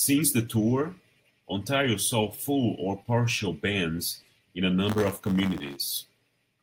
Since the tour, Ontario saw full or partial bans in a number of communities.